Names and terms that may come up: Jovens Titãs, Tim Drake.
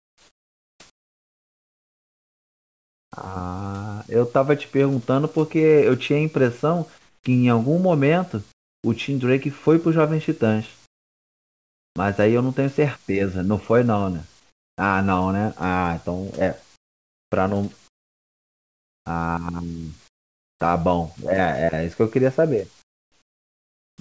Ah, eu tava te perguntando porque eu tinha a impressão que em algum momento o Tim Drake foi pro Jovens Titãs, mas aí eu não tenho certeza. Não foi não, né? Ah, não, né? Ah, então é pra não. Ah, tá bom. É, é isso que eu queria saber.